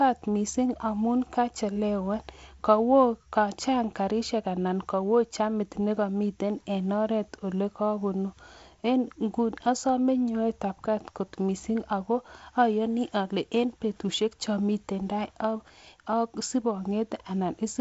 gaat kot missing amun kachelewan, kachang garisiek anan kowo chamit nekomiten en oret olekobunuu. En inguni osome nyoetab gaat kot missing ak ayonii ole en betusiek chemiten tai asibongete anan